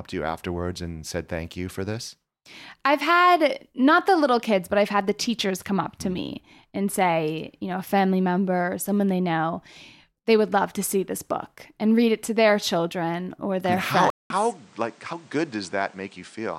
up to you afterwards and said thank you for this? I've had not the little kids, but I've had the teachers come up to me and say, you know, a family member or someone they know they would love to see this book and read it to their children or their and how, friends. And how like how good does that make you feel?